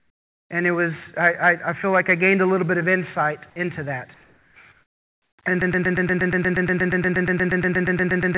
And it was, I, I, I, feel like I gained a little bit of insight into that. And